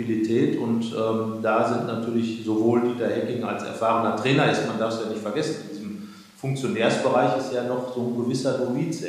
Stabilität und ähm, da sind natürlich sowohl Dieter Hecking als erfahrener Trainer ist, man darf es ja nicht vergessen, in diesem Funktionärsbereich ist er noch so ein gewisser Novize.